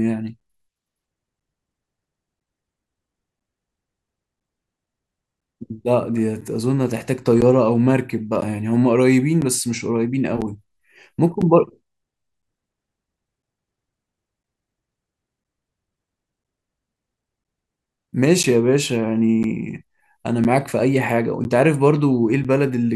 يعني لا دي اظن هتحتاج طياره او مركب بقى يعني هم قريبين بس مش قريبين قوي ممكن بر... ماشي يا باشا يعني انا معاك في اي حاجه وانت عارف برضو ايه البلد اللي